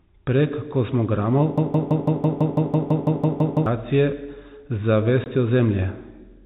Prek kozmogramov komunikacije z zavestjo Zemlje.